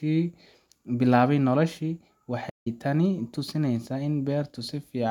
bilaabay noloshiisii. Waxay tani tusinaysaa in beertu si fiican